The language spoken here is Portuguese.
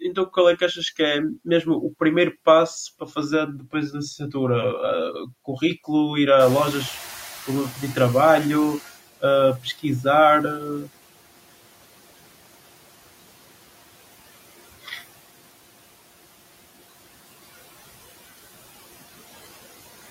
então qual é que achas que é mesmo o primeiro passo para fazer depois da licenciatura? Ah, currículo, ir a lojas pro- pedir trabalho, ah, pesquisar. ah,